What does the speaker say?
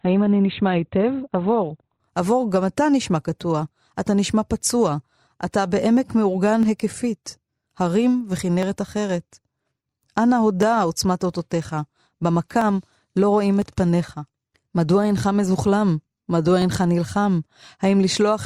האם אני נשמע היטב? עבור. עבור, גם אתה נשמע קטוע, אתה נשמע פצוע, אתה בעמק מאורגן היקפית, הרים וכנרת אחרת. אנא הודה עוצמת אותותיך, במקם לא רואים את פניך. מדוע אינך מזוכלם? מדוע אינך נלחם? האם לשלוח